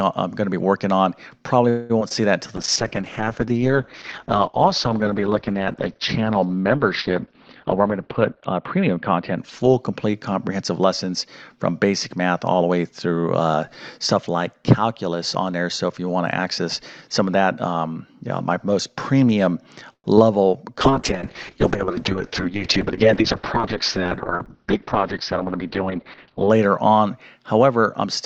on. I'm going to be working on Probably won't see that till the second half of the year. Uh, also, I'm going to be looking at a channel membership uh, where I'm going to put uh, premium content, full, complete, comprehensive lessons from basic math all the way through uh, stuff like calculus on there. So if you want to access some of that, um, you know, my most premium level content, you'll be able to do it through YouTube. But again, these are projects that are big projects that I'm going to be doing later on. However, I'm still